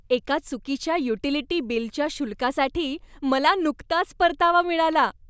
एका चुकीच्या युटिलिटी बिलच्या शुल्कासाठी मला नुकताच परतावा मिळाला.